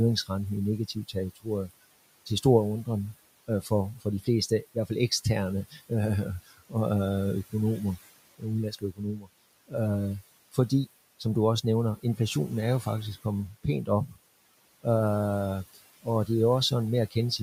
styringsrenten i negativ territorium til stor undren øh, for, for de fleste, i hvert fald eksterne øh, øh, økonomer, øh, udenlandske økonomer. Øh, fordi, som du også nævner, inflationen er jo faktisk kommet pænt op Øh, og det er også sådan med at kende sin